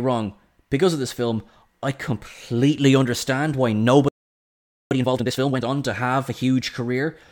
wrong because of this film i completely understand why nobody involved in this film went on to have a huge career